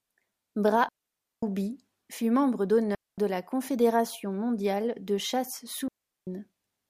Braham Lahoubi fut membre d'honneur de la Confédération mondiale de chasse sous-marine.